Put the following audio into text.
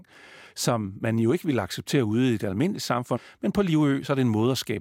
som man jo ikke vil acceptere ude i det almindeligt samfund. Men på Livø, så er det en måde at skabe